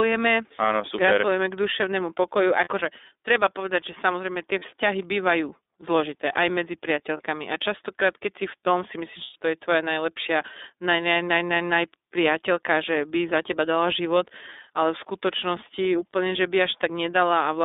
gratulujeme. Áno, super. Gratulujeme k duševnému pokoju. Akože treba povedať, že samozrejme tie vzťahy bývajú zložité, aj medzi priateľkami. A častokrát, keď si v tom, si myslíš, že to je tvoja najlepšia, naj, naj, naj, naj, naj priateľka, že by za teba dala život, ale v skutočnosti úplne, že by až tak nedala a